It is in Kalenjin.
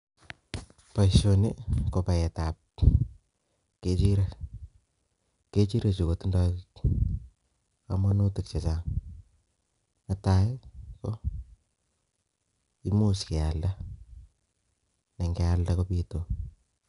Boishoni ko beat tab ngechirek, ngechirek Chu ko tindokomoutik chechang, netai ko imuche kealdai NE ngealda kobitu